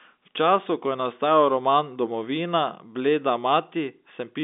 V času, ko je nastajal roman Domovina, bleda mati, sem